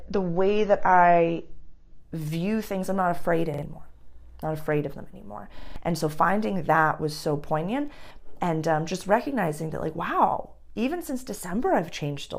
the way that i view things i'm not afraid anymore not afraid of them anymore and so finding that was so poignant and um, just recognizing that like wow even since december i've changed a